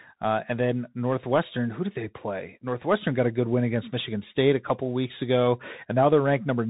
Uh, and then Northwestern, who did they play? Northwestern got a good win against Michigan State a couple weeks ago, and now they're ranked number